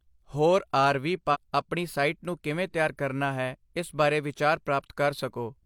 ਹੋਰ ਆਰ. ਵੀ. ਆਪਣੀ ਸਾਈਟ ਨੂੰ ਕਿਵੇਂ ਤਿਆਰ ਕਰਨਾ ਹੈ ਇਸ ਬਾਰੇ ਵਿਚਾਰ ਪ੍ਰਾਪਤ ਕਰ ਸਕੋ।